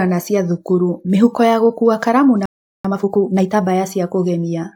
furana cia thũkuru, mĩhuko ya gũkua karamu na mabuku na itambaya cia kũgemia.